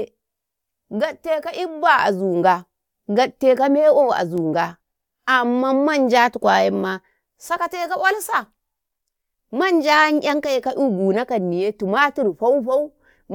gatteka ibba azu Nga, gatteka mai'o azu Nga, amman manja tuku ayam ma sakateka olsa, manja'an 'yankaye 'yau guno ka Ndiniye tumatir faufau